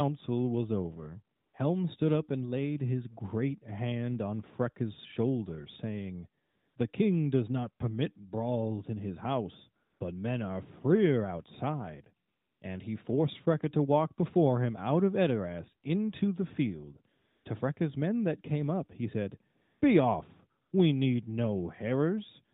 council was over, Helm stood up and laid his great hand on Freca's shoulder, saying, The king does not permit brawls in his house, but men are freer outside. And he forced Freca to walk before him out of Edoras into the field. To Freca's men that came up, he said, Be off! We need no herrers.